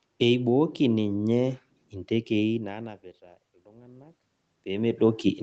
Eibooki ninye intekei naanapita ilntung'anak pemedoki inakop